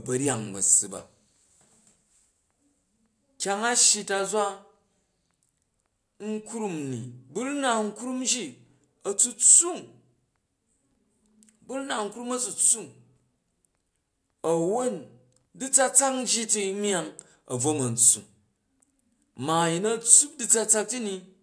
ba̱ ryan ba̱ssu ba, kyang a shyi ta̱zwa nkrum ni, bwi na nkrum ji a̱tsu-tssung, horna nurum a̱tsa-tssung a̱wwon du̱tsatsak nji ti nyang a̱ bvo ma̱n tssung, ma a̱yin nu a̱ tssup du̱tsatsak ti ni